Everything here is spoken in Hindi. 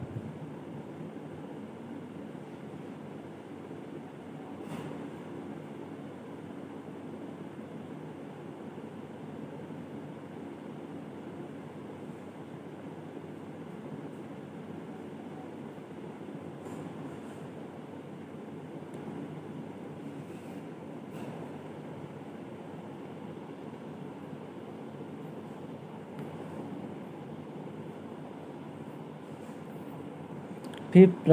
फिफ्थ